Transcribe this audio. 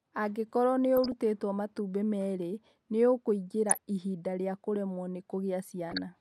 Angĩkorũo nĩ ũrutĩtwo matumbĩ merĩ, nĩ ũkũingĩra ihinda rĩa kũremwo nĩ kũgĩa ciana.